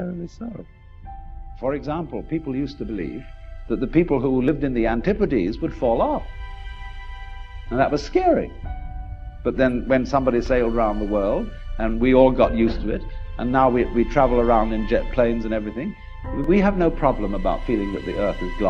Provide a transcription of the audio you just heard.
so. For example, people used to believe that the people who lived in the Antipodes would fall off. And that was scary. But then when somebody sailed around the world and we all got used to it, and now we, we travel around in jet planes and everything. We have no problem about feeling that the earth is